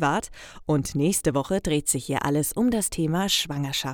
wart. Und nächste Woche dreht sich hier alles um das Thema Schwangerschaft.